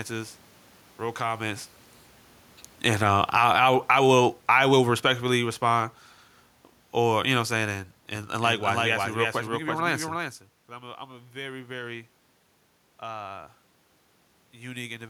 answers, real comments, and uh, I, I I will I will respectfully respond, or you know, what I'm saying, and, and, and likewise, if you ask me a real question, I'm gonna give you a real answer, because I'm a I'm a very very, uh, unique